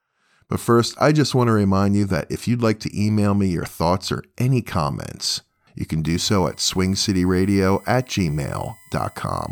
But first, I just want to remind you that if you'd like to email me your thoughts or any comments, you can do so at swingcityradio at gmail.com.